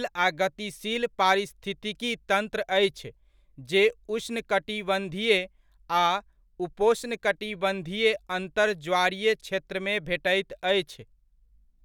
आ गतिशील पारिस्थितिकी तंत्र अछि जे उष्णकटिबंधीय आ उपोष्णकटिबंधीय अन्तर ज्वारीय क्षेत्रमे भेटैत अछि।